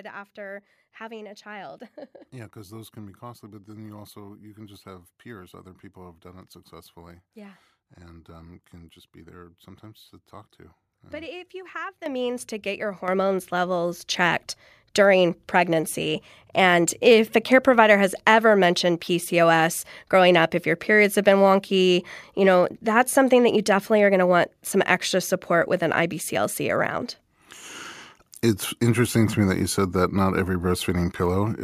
after having a child. yeah, because those can be costly, but then you also, you can just have peers, other people who have done it successfully. Yeah. And um, can just be there sometimes to talk to. but if you have the means to get your hormones levels checked during pregnancy, and if a care provider has ever mentioned PCOS growing up, if your periods have been wonky, you know, that's something that you definitely are going to want some extra support with an IBCLC around. It's interesting to me that you said that not every breastfeeding pillow